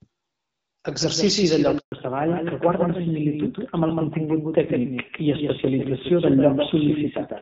Exercici de llocs de treball que guarden similitud amb el contingut tècnic i especialització del lloc sol·licitat.